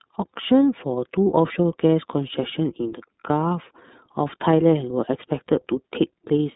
auctions for two offshore gas concessions in the gulf of Thailand were expected to take place